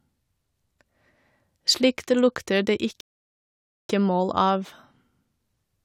Slikt lukter det ikke mål av.